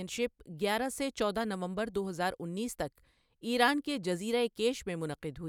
شپ گیارہ سے چودہ نومبر دو ہزار انیس تک ایران کے جزیرۂ کیش میں منعقد ہوئی۔